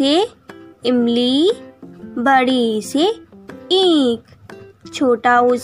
इमली बड़ी से ईख छोटा